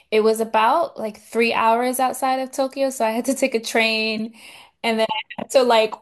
It was about like three hours outside of Tokyo, so I had to take a train and then I had to like